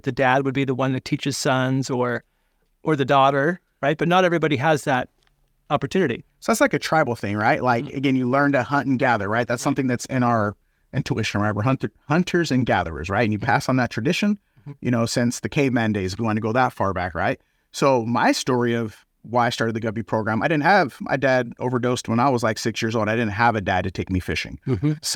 the dad would be the one that teaches sons or or the daughter, right? But not everybody has that opportunity. So that's like a tribal thing, right? Like mm-hmm. again, you learn to hunt and gather, right? That's right. something that's in our intuition, right? We're hunter, hunters and gatherers, right? And you mm-hmm. pass on that tradition, mm-hmm. you know, since the caveman days, if we want to go that far back, right? So my story of why I started the Guppy program. I didn't have my dad overdosed when I was like six years old. I didn't have a dad to take me fishing. Mm-hmm. Some